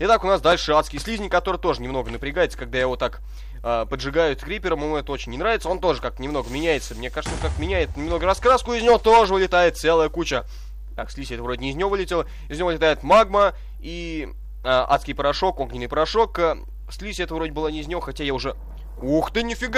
Итак, у нас дальше адский слизни, который тоже немного напрягается, когда его так э, а, поджигают крипером, ему это очень не нравится, он тоже как немного меняется, мне кажется, как меняет немного раскраску, из него тоже вылетает целая куча. Так, слизь это вроде не из него вылетело, из него вылетает магма и э, адский порошок, огненный порошок, э, слизь это вроде было не из него, хотя я уже Ух ты, нифига